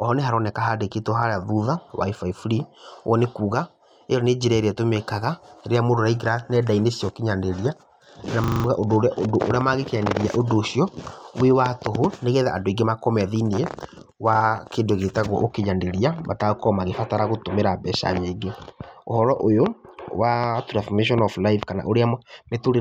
Ho nĩ haroneka handĩkĩtwo harĩa thutha WIFI free, ũũ nĩ kuga ĩyo nĩyo njĩra ĩrĩa ĩtũmĩkaga rĩrĩa mũndũ araingĩra nenda-inĩ cia ũkinyaniria, na makauga ũndũ ũrĩa mangĩkiarĩrĩria ũndũ ũcio wĩ wa tũhũ, nĩgetha andũ aingĩ makorwo me thĩiniĩ wa kindũ gĩtagwo ũkinyaniria, matagũkorwo magĩbatara gũtũmĩra mbeca nyingĩ. Ũhoro ũyũ wa Transformation of Lives kana ũrĩa mĩtũrĩre